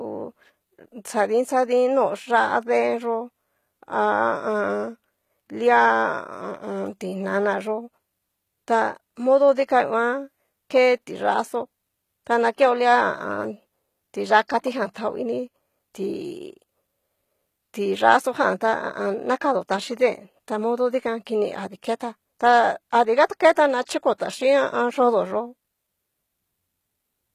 hu xadin xadin no yá'a deenyo ha a an. lia ha a a. tinana yó ta modo dikan nguan, ke tiyáxo na keo lia ha a an. tiyá kati jan tao ini, ti tiyáxo jan tá ha a an. nakadotá chín deen ta modo dikan kini adi ketá ta adiga keta na chikotá xin yodo yo'o.